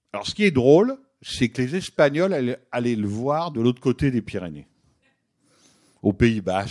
alors ce qui est drôle, c'est que les Espagnols allaient, le voir de l'autre côté des Pyrénées, au Pays Basque,